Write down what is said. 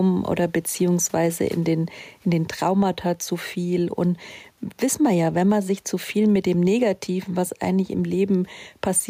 rum oder beziehungsweise in den, in den Traumata zu viel. Und wissen wir ja, wenn man sich zu viel mit dem Negativen, was eigentlich im Leben passiert